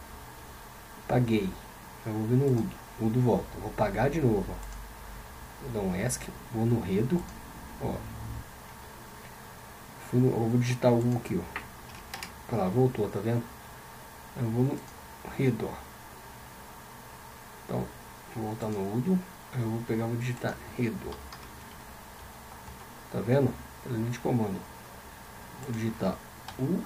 Paguei. Então, eu vou vir no UDO. UDO volta. Vou pagar de novo. Ó. Vou dar um ESC, vou no redo. Ó. Fui no, vou digitar o U aqui, ó. Olha lá, voltou, tá vendo? Eu vou no redo, ó. Então, vou voltar no UDO. Eu vou pegar, vou digitar redo. Tá vendo? A linha de comando. Vou digitar U,